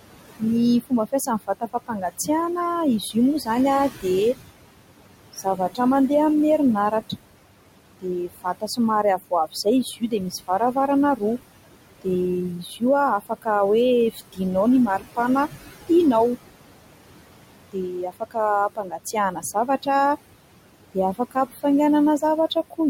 Ny fomba fiasan'ny vata fampangatsiahana, izy ko moa zany a de zavatra mandeha amin'ny herinaratra, de vata somary avoavo zay izy io de misy varavarana roa, de izy io a afaka hoe fidianao ny maripana tianao, de afaka ampangatsiahana zavatra, de afaka ampivainganana zavatra koa